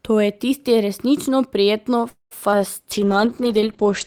To je tisti resnično prijetno fascinantni del pošte.